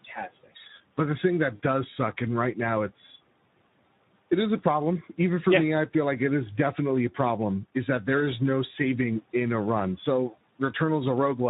fantastic. But the thing that does suck, and right now it's it is a problem. Even for yeah. me, I feel like it is definitely a problem, is that there is no saving in a run. So Returnal's a roguelike,